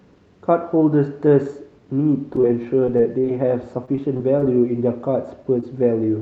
card holders thus need to ensure that they have sufficient value in their card's purse value